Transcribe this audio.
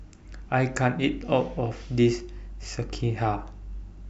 I can't eat All of This Sekihan